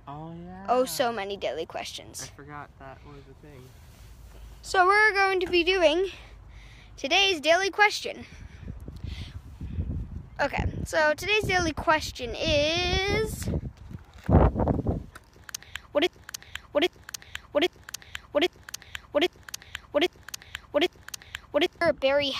Oh, yeah. Oh, so many daily questions. I forgot that was a thing. So we're going to be doing today's daily question. Okay, so today's daily question is What is Barry